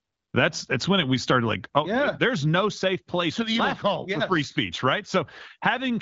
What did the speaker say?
that's that's when it, we started like oh yeah. there's no safe place to the left Yes. for free speech right so having